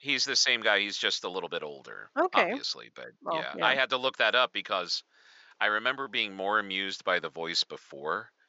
He's the same guy. He's just a little bit older. Okay. Obviously. But well, yeah. yeah, I had to look that up because I remember being more amused by the voice before.